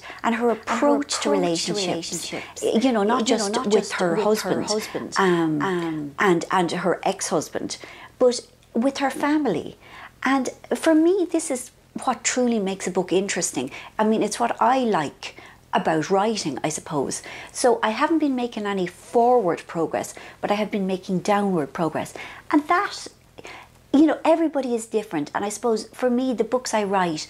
and her approach to relationships you know not just with her husband um, and and her ex-husband but with her family and for me this is what truly makes a book interesting i mean it's what i like about writing, I suppose. So I haven't been making any forward progress, but I have been making downward progress. And that you know, everybody is different. And I suppose for me, the books I write,